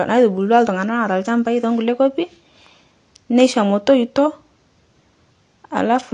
naitubulutwa ltung'ana loata lchambai te nkule nkopi, nesho motoito, alafu